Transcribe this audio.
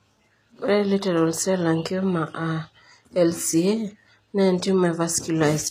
Ore Littoral cell angioma (LCA) naa entiuma evascular